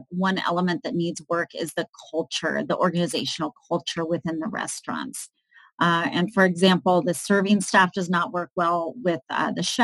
one element that needs work is the culture, the organizational culture within the restaurants. Uh, and for example, the serving staff does not work well with uh, the